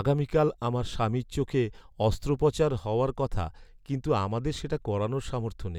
আগামীকাল আমার স্বামীর চোখে অস্ত্রোপচার হওয়ার কথা কিন্তু আমাদের সেটা করানোর সামর্থ্য